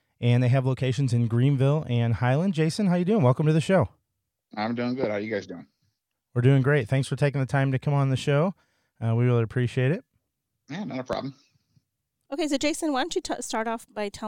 and they have locations in Greenville and Highland. Jason, how you doing? Welcome to the show. I'm doing good. How you guys doing? We're doing great. Thanks for taking the time to come on the show. Uh, we really appreciate it. Yeah, not a problem. Okay, so Jason, why don't you t- start off by telling